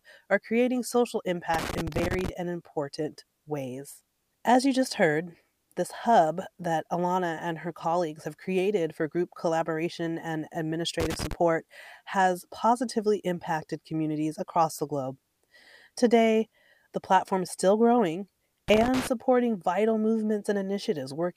are creating social impact in varied and important ways. As you just heard, this hub that Alanna and her colleagues have created for group collaboration and administrative support has positively impacted communities across the globe. Today, the platform is still growing and supporting vital movements and initiatives working